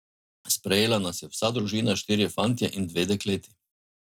Sprejela nas je vsa družina, štirje fantje in dve dekleti.